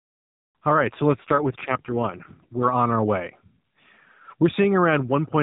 All right, so let's start with chapter one. We're on our way. We're seeing around 1.8